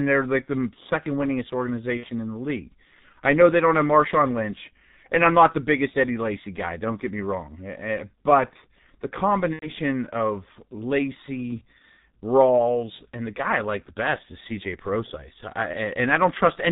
they're like the second winningest organization in the league. I know they don't have Marshawn Lynch, and I'm not the biggest Eddie Lacy guy. Don't get me wrong, but the combination of Lacy, Rawls, and the guy I like the best is CJ Prosise. and I don't trust